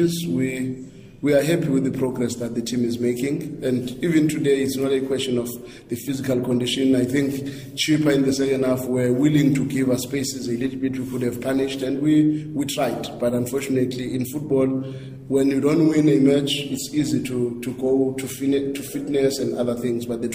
we we are happy with the progress that the team is making. And even today, it's not a question of the physical condition. I think Chippa in the second half were willing to give us spaces a little bit we could have punished, and we, we tried. But unfortunately, in football, when you don't win a match, it's easy to, to go to, fin- to fitness and other things. But the